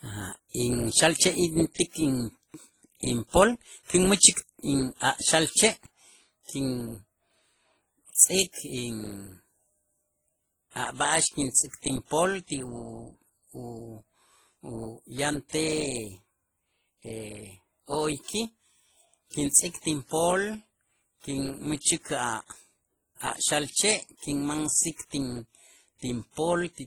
Inxalche' in ti kin- inpol kinmächik in a' xalche' kintz'ik in a' b'a'ax kintz'ik tinpol ti u- u- uyantej o'oykij kintz'ik tinpol, kinmächik a'-a' xalche' kinmansik tin- tinpol ti